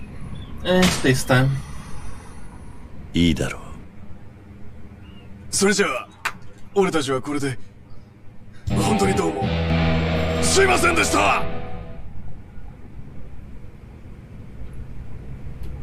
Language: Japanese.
いいだろう。それじゃあ、俺たちはこれで。本当にどうも。すいませんでした y